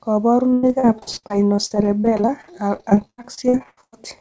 kabarunoikab Spinocerebellar ataxia 40?